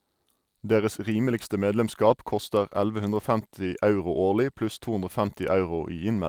Deres rimeligste medlemskap koster 1150 euro årlig pluss 250 euro i